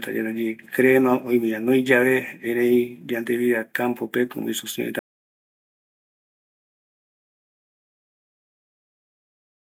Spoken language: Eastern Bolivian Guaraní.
yandeye krema oime ñanoiyae, erei yande vida kampope yande isoseño reta